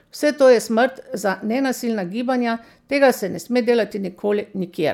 Vse to je smrt za nenasilna gibanja, tega se ne sme delati nikoli, nikjer.